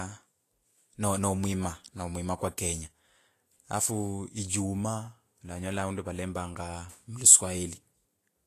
no mundu ukenya vakhwelesie